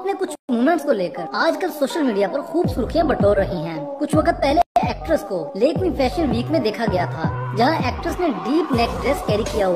अपने कुछ मूवमेंट्स को लेकर आजकल सोशल मीडिया पर खूब सुर्खियां बटोर रही हैं। कुछ वक्त पहले एक्ट्रेस को मी फैशन वीक में देखा गया था जहां एक्ट्रेस ने डीप नेक ड्रेस कैरी किया हुआ